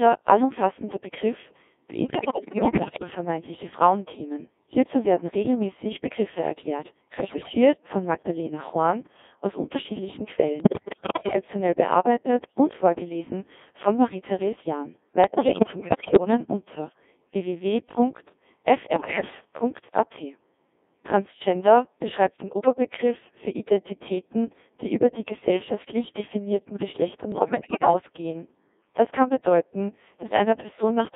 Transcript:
allumfassende Begriff beinhaltet mehr als nur vermeintliche Frauenthemen. Hierzu werden regelmäßig Begriffe erklärt, recherchiert von Magdalena Horn aus unterschiedlichen Quellen, redaktionell bearbeitet und vorgelesen von Marie-Therese Jahn. Weitere Informationen unter www.frf.at. Transgender beschreibt den Oberbegriff für Identitäten, die über die gesellschaftlich definierten Geschlechternormen hinausgehen. Das kann bedeuten, dass einer Person nach